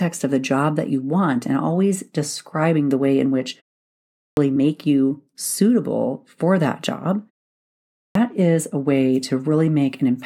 of the job that you want and always describing the way in which really make you suitable for that job, that is a way to really make an